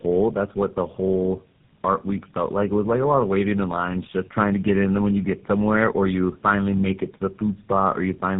whole, that's what the whole art week felt like. It was like a lot of waiting in lines, just trying to get in. And then when you get somewhere, or you finally make it to the food spot, or you finally